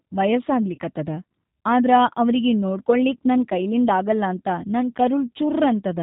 ಮಯಸ್ಸಾಗ್ಲಿಕತ್ತದ ಆದ್ರ ಅವ್ರಿಗಿ ನೋಡ್ಕೊಳ್ಳಿಕ್‌ ನನ್‌ ಕೈಲಿಂದಾಗಲ್ಲಾಂತ ನನ್‌ ಕರುಳ್ ಚುರ್ರ್ ಅಂತದ.